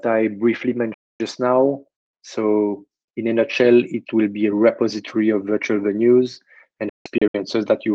I briefly mentioned just now. So in a nutshell, it will be a repository of virtual venues and experiences that you'll